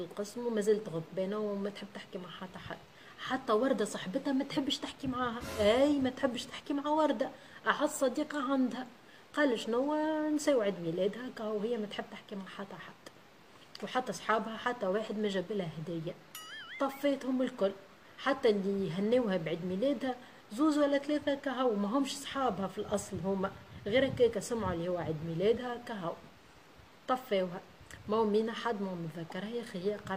القسم زلت غضبانة وما تحب تحكي مع حتى حد حتى وردة صاحبتها ما تحبش تحكي معاها اي ما تحبش تحكي مع وردة احد صديقة عندها قال شنو نساو عيد ميلادها كهو هي ما تحب تحكي مع حتى حد وحتى صحابها حتى واحد ما جاب لها هديه طفيتهم الكل حتى اللي يهنوها بعيد ميلادها زوز ولا ثلاثة كهو ما همش صحابها في الأصل هما غير هكاك سمعوا اللي هو عيد ميلادها كهو طفيوها ما هو حد ما متذكرها يا أخي هي قررت